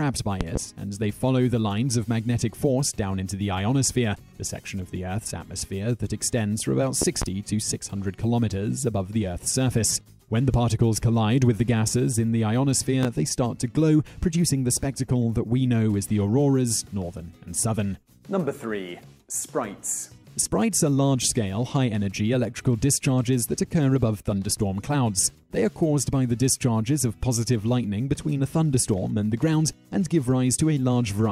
trapped by it, and they follow the lines of magnetic force down into the ionosphere, the section of the Earth's atmosphere that extends for about 60 to 600 kilometers above the Earth's surface. When the particles collide with the gases in the ionosphere, they start to glow, producing the spectacle that we know as the auroras, northern and southern. Number 3. Sprites. Sprites are large scale, high energy electrical discharges that occur above thunderstorm clouds. They are caused by the discharges of positive lightning between a thunderstorm and the ground and give rise to a large